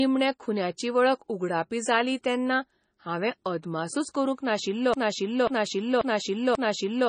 निमणें खून्याची वळख उगडापी जाली तेन्ना हांवे अदमासूच करूंक नाशिल्लो,